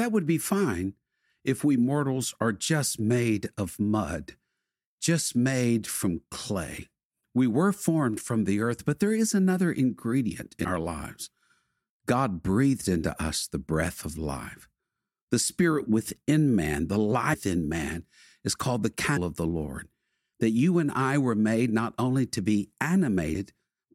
that would be fine if we mortals are just made of mud, just made from clay. We were formed from the earth, but there is another ingredient in our lives. God breathed into us the breath of life. The spirit within man, the life within man, is called the candle of the Lord. That you and I were made not only to be animated